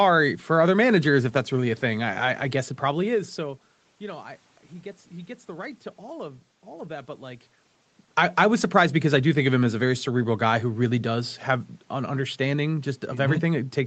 bar for other managers if that's really a thing. I, I, I guess it probably is. So, you know, I he gets he gets the right to all of all of that, but like I, I was surprised because I do think of him as a very cerebral guy who really does have an understanding just of mm-hmm. everything. It takes